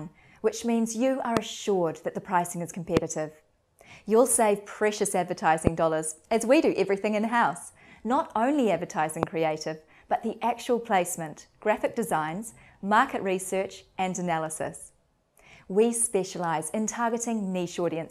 which means you are assured that the pricing is competitive. You'll save precious advertising dollars as we do everything in house not only advertising creative, but the actual placement, graphic designs, market research, and analysis. We specialise in targeting niche